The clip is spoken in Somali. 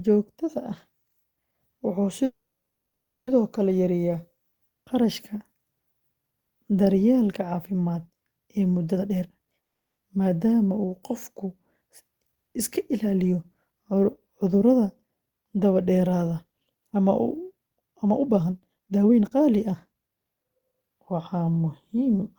joogtada ah wuxuu sidoo kale yareeyaa kharashka daryeelka caafimaadka ee muddada dheer, maadaama uu qofku iska ilaaliyo cudurrada daba dheeraada ama u baahan daaweyn qaali ah. Waxaa muhiim